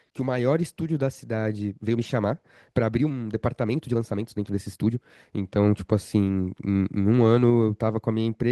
que o maior estúdio da cidade veio me chamar pra abrir um departamento de lançamentos dentro desse estúdio. Então, tipo assim, em, em um ano eu tava com a minha empresa